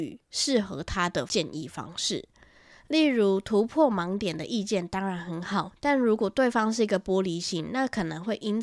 予适合他的建议方式。例如，突破盲点的意见当然很好，但如果对方是一个玻璃心，那可能会因